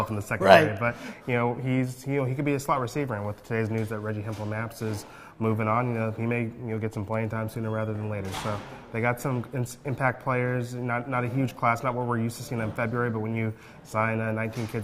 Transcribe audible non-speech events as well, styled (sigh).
in the (laughs) secondary. right. But you know, he's he, you know, he could be a slot receiver, and with today's news that Reggie Hemphill-Mapps is moving on, you know, he may you know get some playing time sooner rather than later. So they got some in- impact players, not not a huge class, not what we're used to seeing in February, but when you sign uh, 19 kids